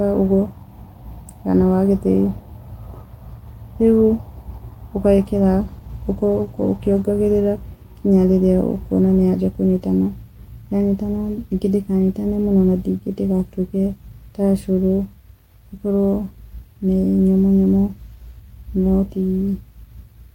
Akorwo nĩ wa gũthiĩ rĩu ũgekĩra gũkũ ũkĩongagĩrĩra nginya rĩrĩa ũkuona nĩwanjia kũnyitana. Yanyitana ningĩ ndĩkanyitane mũno, ningĩ ndĩgatuĩke ta ũcũrũ, ũkorwo ti nyũmũ